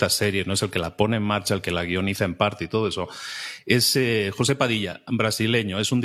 serie, no es el que la pone en marcha, el que la guioniza en parte y todo eso, es eh, José Padilla, brasileño, es un